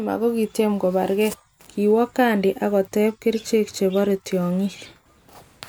Prema kokityem kobarge"kiowe kandi akateb kerichek chebore tiokyik.